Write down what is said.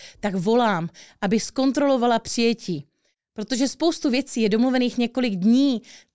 tak volám, aby zkontrolovala přijetí. Protože spoustu věcí je domluvených několik dní,